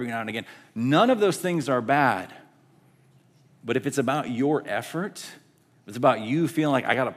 now and again. None of those things are bad. But if it's about your effort, it's about you feeling like I got